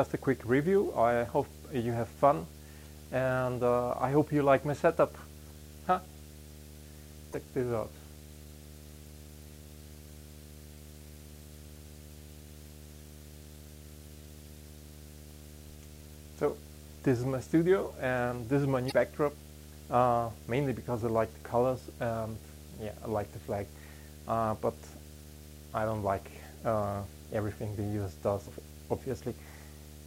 just a quick review. I hope you have fun and uh, I hope you like my setup. Huh? Check this out. So this is my studio and this is my new backdrop uh, mainly because I like the colors and yeah, I like the flag. Uh, but I don't like uh, everything the US does, obviously.